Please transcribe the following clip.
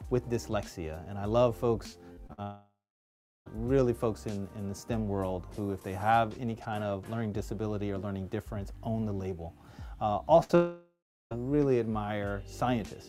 with dyslexia. And I love folks um, really folks in, in the STEM world who, if they have any kind of learning disability or learning difference, own the label. Uh, also, really admire scientists